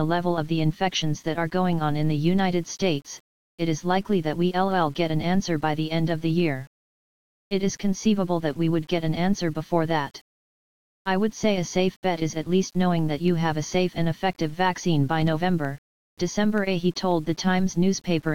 the level of the infections that are going on in the United States, it is likely that we LL get an answer by the end of the year. It is conceivable that we would get an answer before that. I would say a safe bet is at least knowing that you have a safe and effective vaccine by November, December A. Eh, he told the Times newspaper